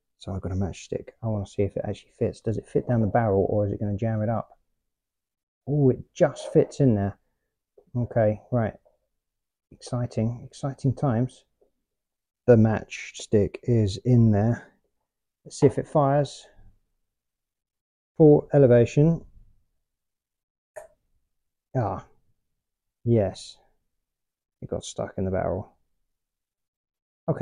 So I've got a matchstick. I want to see if it actually fits. Does it fit down the barrel or is it going to jam it up? Oh, it just fits in there. Okay, right. Exciting, exciting times. The matchstick is in there. Let's see if it fires. Full elevation. Ah, yes. It got stuck in the barrel.